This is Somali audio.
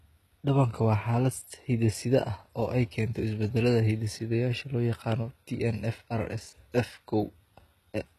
DABANKA waa xaalad hidde-side ah oo ay keento isbeddellada hidde-sideyaasha loo yaqaan TNFRSF koow A.